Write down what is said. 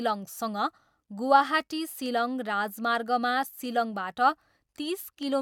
सिलङसँग गुवाहाटी सिलङ राजमार्गमा सिलङबाट तिस